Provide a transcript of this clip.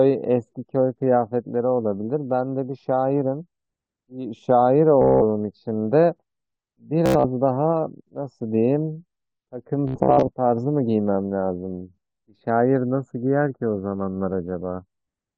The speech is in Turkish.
eski köy kıyafetleri olabilir. Ben de bir şairim. Bir şair olduğum için de Biraz daha nasıl diyeyim takımsal tarzı mı giymem lazım? Şair nasıl giyer ki o zamanlar acaba?